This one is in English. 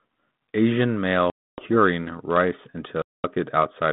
Asian male puring rice into a bucket outside